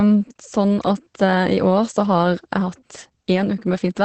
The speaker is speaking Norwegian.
Sånn at i år så har jeg hatt én uke med fint